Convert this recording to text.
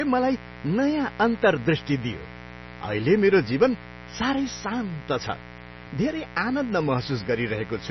मलाई नयाँ अन्तर्दृष्टि दियो । अहिले मेरो जीवन साह्रै शान्त छ। धेरै आनन्द महसुस गरिरहेको